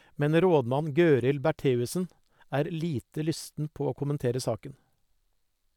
Men rådmann Gøril Bertheussen er lite lysten på å kommentere saken.